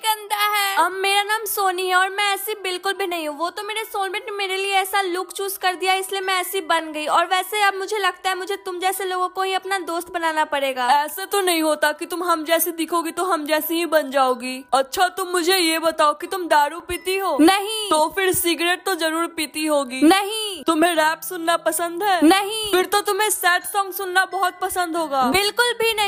है अब मेरा नाम सोनी है और मैं ऐसी बिल्कुल भी नहीं हूँ वो तो मेरे सोलमेट ने मेरे लिए ऐसा लुक चूज कर दिया इसलिए मैं ऐसी बन गई और वैसे अब मुझे लगता है मुझे तुम जैसे लोगों को ही अपना दोस्त बनाना पड़ेगा ऐसा तो नहीं होता की तुम हम जैसे दिखोगी तो हम जैसी ही बन जाओगी अच्छा तुम मुझे ये बताओ की तुम दारू पीती हो नहीं तो फिर सिगरेट तो जरूर पीती रहती होगी नहीं तुम्हें रैप सुनना पसंद है नहीं फिर तो तुम्हें सैड सॉन्ग सुनना बहुत पसंद होगा बिल्कुल भी नहीं